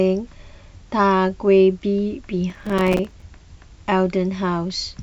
Dak Galbi behind Ardell's house